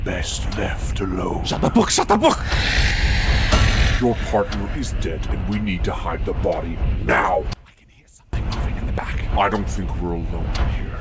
best left alone. Shut the book! Shut the book! Your partner is dead, and we need to hide the body now. I can hear something moving in the back. I don't think we're alone here.